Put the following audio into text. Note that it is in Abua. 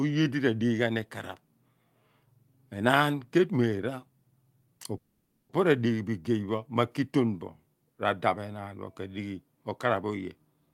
oye di radighi ghan ikaraph enaan keef meera opo ra difhi bo igey pho maki ton bo radaph enaan pho mo a dighi okoraph oye